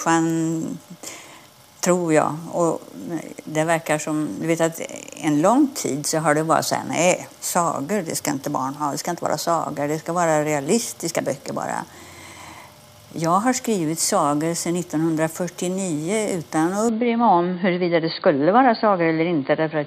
människan, tror jag. Och det verkar som, du vet att en lång tid så har det varit så här, nej, sagor det ska inte barn ha, det ska inte vara sagor, det ska vara realistiska böcker bara. Jag har skrivit sagor sedan 1949 utan att bry mig om huruvida det skulle vara sagor eller inte, därför att